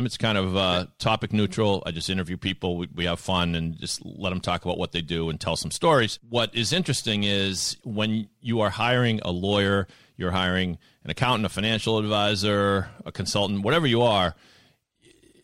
It's kind of uh, topic neutral. I just interview people, we, we have fun, and just let them talk about what they do and tell some stories. What is interesting is when you are hiring a lawyer, you're hiring an accountant, a financial advisor, a consultant, whatever you are